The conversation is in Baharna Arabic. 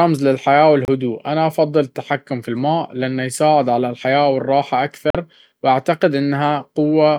رمز للحياة والهدوء. أنا أفضل التحكم في الماء، لأنه يساعد على الحياة والراحة أكثر، وأعتقد إنه قوة